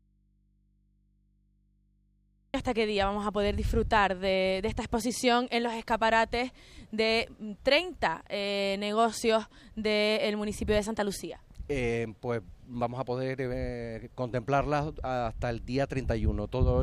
¿hasta qué día vamos a poder disfrutar de, esta exposición en los escaparates de 30 negocios del municipio de Santa Lucía? Eh, pues vamos a poder eh, contemplarla contemplarlas hasta el día 31, todo